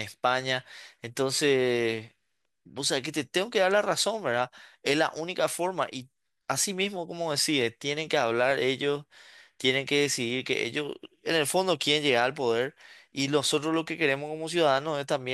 España. Entonces, o sea, que te tengo que dar la razón, ¿verdad? Es la única forma. Y así mismo, como decía, tienen que hablar ellos, tienen que decidir que ellos, en el fondo, quieren llegar al poder. Y nosotros lo que queremos como ciudadanos es también